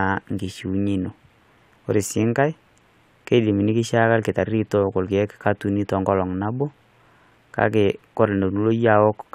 naa nkishuinye ino ore sii ngai keidim neikishaaka lkitarri tooko ilkeek kat uni tenkolong' nabo kake kore tonilo iyie aok